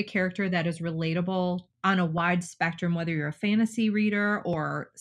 a character that is relatable on a wide spectrum, whether you're a fantasy reader or